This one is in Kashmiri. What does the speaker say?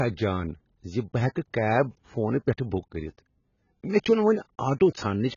جان ز بہٕ ہٮ۪کہٕ کٮ۪ب فونہٕ پٮ۪ٹھٕ بک کٔرتھ۔ مےٚ چھنہٕ وۄنۍ آٹوٗ ژھانٛڈنٕچ